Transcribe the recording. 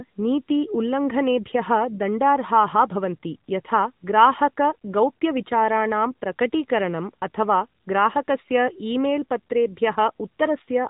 नीति उल्लङ्घनेभ्यः दण्डार्हाः भवन्ति, यथा ग्राहक गौप्यविचाराणां प्रकटीकरणं अथवा ग्राहकस्य ईमेल् पत्रेभ्यः उत्तरस्य